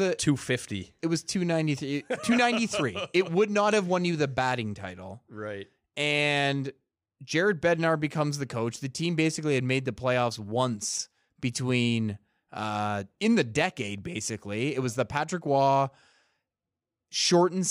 a 250. It was 293. 293. it would not have won you the batting title. Right. And Jared Bednar becomes the coach. The team basically had made the playoffs once between uh, in the decade, basically. It was the Patrick Roy shortened